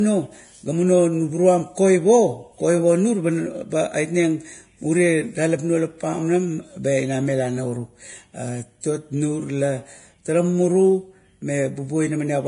nuo, ga muno nuburum kop o, kop o nur gat ba oitneng urie dalap nuo la papam ba ina mela naurup. titot nur la tara mumuru me bubo inamaniap